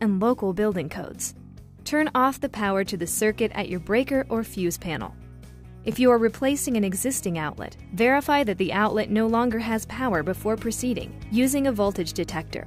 and local building codes turn off the power to the circuit at your breaker or fuse panel. If you are replacing an existing outlet, verify that the outlet no longer has power before proceeding using a voltage detector.